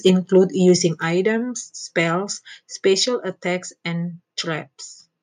include using items, spells, special attacks and traps.